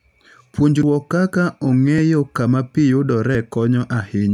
Puonjruok kaka ong'eyo kama pi yudore konyo ahinya.